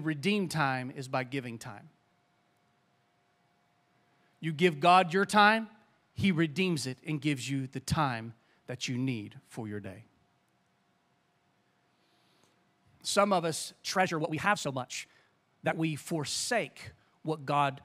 redeem time is by giving time. You give God your time, He redeems it and gives you the time that you need for your day. Some of us treasure what we have so much that we forsake what God